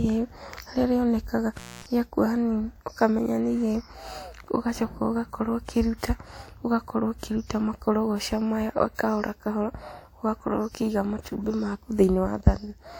iheu harĩa rĩonekaga rĩakua hanini ũkamenya atĩ nĩihĩu. Ũgacoka ũgakorwo ũkĩrĩruta, ũgakorwo ũkĩruta makorogoca maya o kahora o kahora, ũgakorwo ũkĩiga matumbĩ maku thĩinĩ wa